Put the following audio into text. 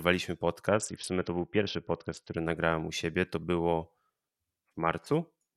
nagrywaliśmy podcast i w sumie to był pierwszy podcast, który nagrałem u siebie, to było w marcu